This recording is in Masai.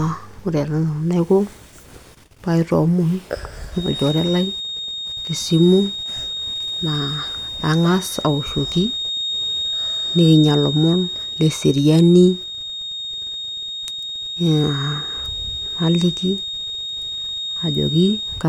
ore taa nanu enaiko paitoomon olchore lai tesimu naa kang'as awoshoki nikinyia ilomon leseriani, aa naliki ajoki